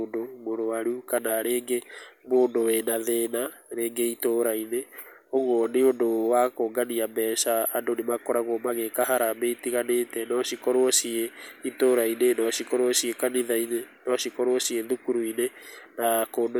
mũndũ mũrwaru kana rĩngĩ mũndũ wĩna thĩna rĩngĩ itũra-inĩ. Ũguo nĩ ũndũ wa kũngania mbeca andũ nĩmakoragwo magĩĩka harambĩ itiganĩte. No cikorwo ciĩ itũra-inĩ, no cikorwo ciĩ kanitha-inĩ, no cikorwo ciĩ thukuru-inĩ na kũndũ